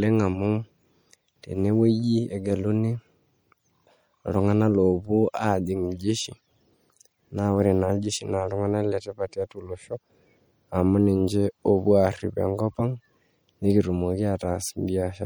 oleng' amu tenewueji egeluni iltung'ana loopuo ajing' jeshi. Naa ore naa  jeshi naa iltung'anak letipat tiatua olosho amu ninche oopuo arrip enkopang' nikitumoki ataas